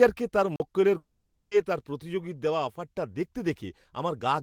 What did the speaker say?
ম্যানেজারকে তার মক্কেলের তার প্রতিযোগীর দেওয়া অফারটা দেখতে দেখে আমার গা